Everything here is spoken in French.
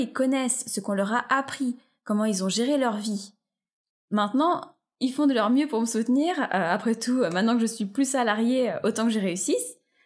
ils connaissent, ce qu'on leur a appris, comment ils ont géré leur vie. Maintenant, ils font de leur mieux pour me soutenir, euh, après tout, euh, maintenant que je suis plus salariée, euh, autant que je réussisse,